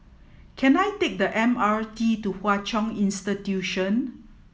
can I take the M R T to Hwa Chong Institution